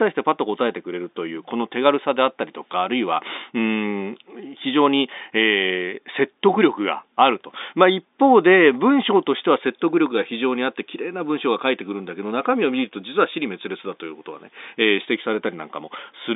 対してパッと答えてくれるというこの手軽さであったりとかあるいはうん非常に、えー、説得力があると、まあ、一方で文章としては説得力が非常にあって綺麗な文章が書いてくるんだけど中身を見ると実は尻滅裂だということがね、えー、指摘されたりなんかもす